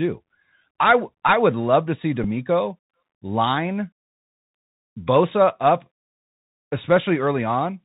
do. I I would love to see DeMeco line Bosa up, especially early on